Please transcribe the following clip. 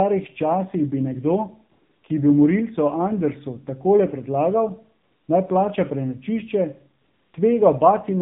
starih časih bi nekdo, ki bi Morilcu Andersu takole predlagal, naj plača prenočišče, tvegal batine,